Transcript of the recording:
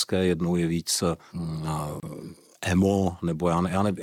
jednou je víc emo, nebo já, ne, já, ne,